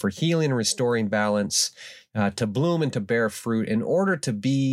for healing and restoring balance uh, to bloom and to bear fruit in order to be